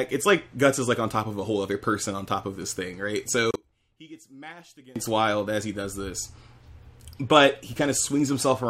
it's like Guts is like on top of a whole other person on top of this thing, right? So he gets mashed against Wyald as he does this. But he kind of swings himself